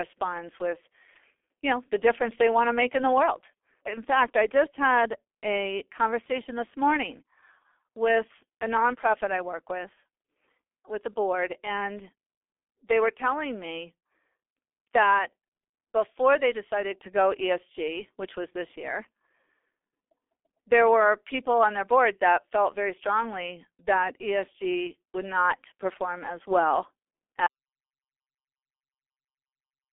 corresponds with you know the difference they want to make in the world in fact i just had a conversation this morning with a nonprofit I work with, with the board, and they were telling me that before they decided to go ESG, which was this year, there were people on their board that felt very strongly that ESG would not perform as well